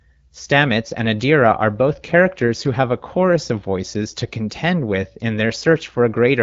Stamets and Adira are both characters who have a chorus of voices to contend with in their search for a greater